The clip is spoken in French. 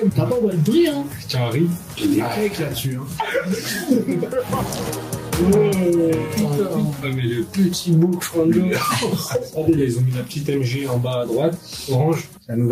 pas le hein T'es J'ai des là-dessus, hein. Ah, mais le petit bouc frondeur. Regardez, ils ont mis la petite MG en bas à droite, orange. c'est La